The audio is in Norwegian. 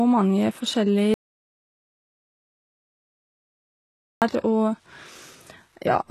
mange forskjellige og, ja,